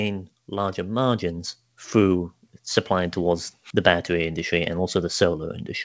gain larger margins through supplying towards the battery industry and also the solar industry,